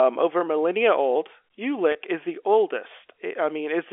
Um, over millennia old, Ulik is the oldest, eh, I mean, is the